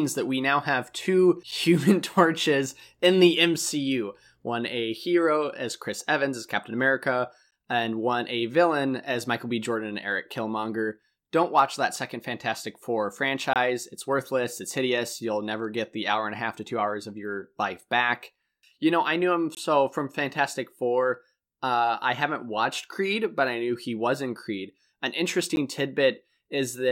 that we now have two human torches in the MCU one a hero as Chris Evans as Captain America, and one a villain as Michael B. Jordan and Eric Killmonger. Don't watch that second Fantastic Four franchise. It's worthless, it's hideous. You'll never get the hour and a half to two hours of your life back. You know, I knew him so from Fantastic Four. Uh, I haven't watched Creed, but I knew he was in Creed. An interesting tidbit is that